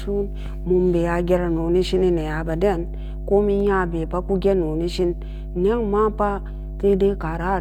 soon mumbe ageran noni shini ne yabeden komin nyabepa kugenoni shin nongmapa dai dai karan